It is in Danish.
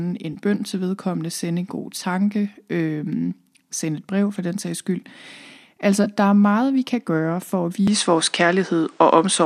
en bøn til vedkommende, sende en god tanke, øh, sende et brev for den sags skyld. Altså, der er meget, vi kan gøre for at vise vores kærlighed og omsorg,